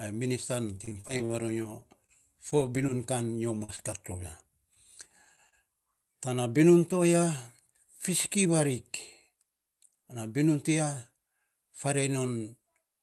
ai minister nating fainy varonyo, fo binun kan nyo mas kat rou ya tana binun toa ya fisiki varik ana binun ti ya farei non